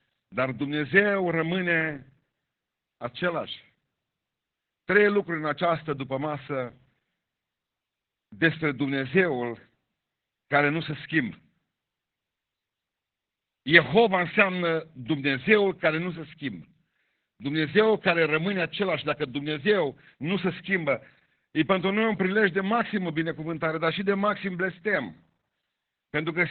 Dar Dumnezeu rămâne același. Trei lucruri în această după masă despre Dumnezeul care nu se schimbă. Jehova înseamnă Dumnezeul care nu se schimbă. Dumnezeu care rămâne același, dacă Dumnezeu nu se schimbă, e pentru noi un prilej de maximă binecuvântare, dar și de maxim blestem. Pentru că